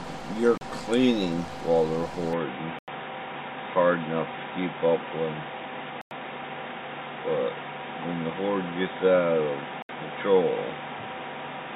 you're cleaning while they're hoarding. It's hard enough to keep up with them. But when the horde gets out of control,